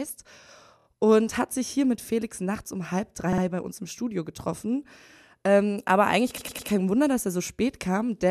heißt. Und hat sich hier mit Felix nachts um halb drei bei uns im Studio getroffen. Ähm, aber eigentlich kein Wunder, dass er so spät kam,